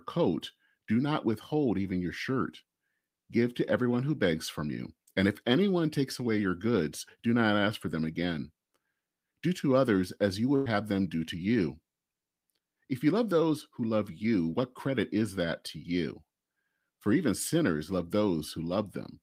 coat, do not withhold even your shirt. Give to everyone who begs from you. And if anyone takes away your goods, do not ask for them again. Do to others as you would have them do to you. If you love those who love you, what credit is that to you? For even sinners love those who love them